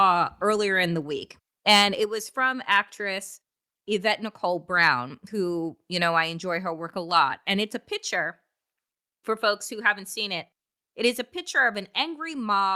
earlier in the week. And it was from actress Yvette Nicole Brown, who, you know, I enjoy her work a lot. And it's a picture for folks who haven't seen it. It is a picture of an angry mob